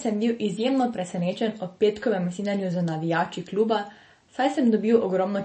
sem bil izjemno presenečen ob petkovem snidenju z navijači kluba, saj sem dobil ogromno